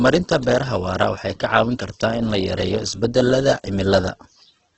Hormarinta beeraha waara waxay ka caawin kartaa in la yareeyo isbedellada cimilada.